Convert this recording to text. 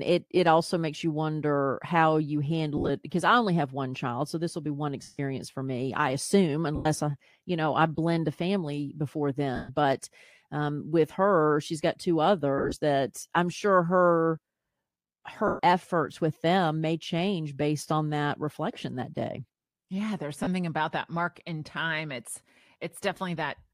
it it also makes you wonder how you handle it because i only have one child so this will be one experience for me i assume unless i you know i blend a family before then but um, with her she's got two others that i'm sure her her efforts with them may change based on that reflection that day yeah, there's something about that mark in time. It's it's definitely that